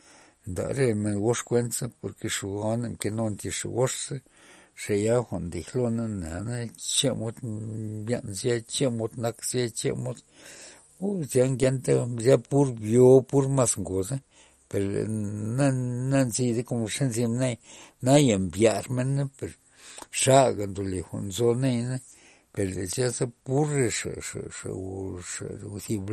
ndare re men gox kuent za por ke xud goana mkenuna xa gox za xa ya jwan mdej lona na chemod mbyan zya chemod nak zya chemod uu zya ngenta zya pur byo pur mas ngoza per na- na nzida komo nzimen naya, naya mbyar mena per xaga ndole jwa'n nzo nayana per le zyasa pur re xa- xa- xa xa thib